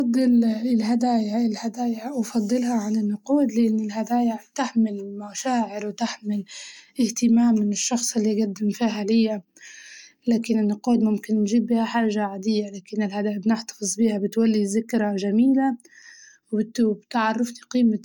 أفضل الهدايا الهدايا أفضلها عن النقود لأن الهدايا تحمل مشاعر وتحمل اهتمام من الشخص اللي قدم فيها هدية، لكن النقود ممكن نجيب بيها حاجة عادية لكن الهدايا بنحتفظ بيها بتولي زكرى جميلة وبت- وبتعرفني قيمة